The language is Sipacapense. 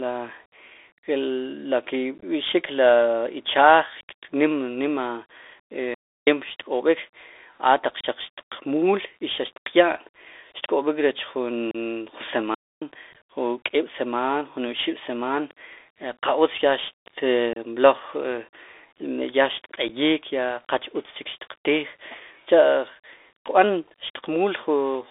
la ke kb'ixik la ichaaj nim, nima tyeemp xtk'ob'ik ataq xqmuul xaq xtiqya'n xtk'ob'ik rech jun semaan ju k'eeb'semaan jun oxib'semaan qa utz ya xtmloj xt ya xtq'eyik ya qach utz chik xtiqtiij cha' qb'an qmuul